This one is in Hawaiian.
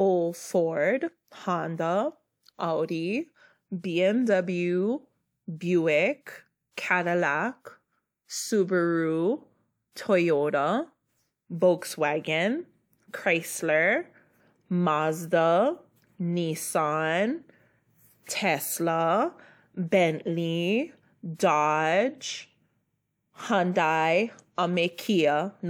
ʻO Ford, Honda, Audi, BMW, Buick, Cadillac, Subaru, Toyota, Volkswagen, Chrysler, Mazda, Nissan Tesla, Bentley, Dodge Hyundai a me Kia